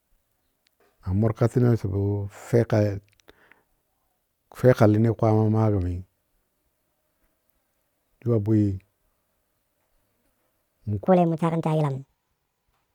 a mʊrka təgo səbɔ feka fekalini Kwaama maa gəmi; Jʊ a bwi mʊ kole mu saa gən saa yəlam